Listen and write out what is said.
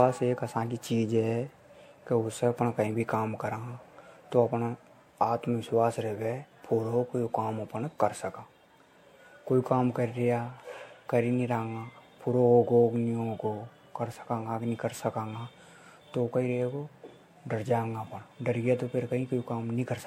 एक असी चीज है के उसे अपण कई भी काम करा तो अपण हे विश्वास रेवे कि यो काम कर सका। कोई काम कर्र्या अपण तो होगो की नी होगो अपण डर जांगा, डर ग्या तो यो काम नी कर